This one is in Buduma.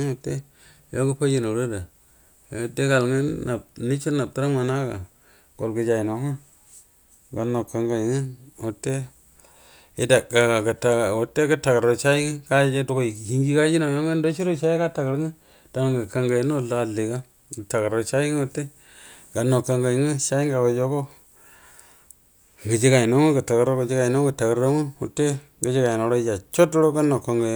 gyla nol gashua ngwa nduco nabtenduco nabteram nganaga gajangwa gannaw kangai ngwə water gətagərraw shayii gaji dugway hienjie gajinaw yungwə naco guno shay gatagera dan gwə yungwə naco guəro shey gatagers dan gwə kangay noi lə alli ga gətəgar yau. Shayi wate shayi ga gou yogo gəja gaunau gətə gəraw gəja gau naw ngwə gəte garrw gannaw kangai